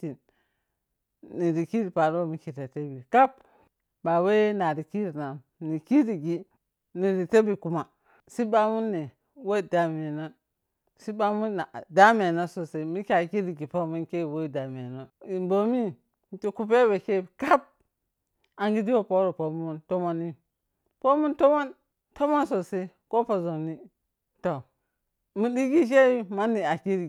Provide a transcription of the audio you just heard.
niri-kiri paro whe mikei ta tebi kap bawei nari kirinan nikirigi niri tebi kuma sibbamune whe damenon sibba mun dameno sosai mike akirigi pomun kei whe dameno. Bomi tiku pebekei kap angie whe poro pomun tomonni, pomun tomon, tomon sosai kopo zongni tohi mun ɗigi kei manni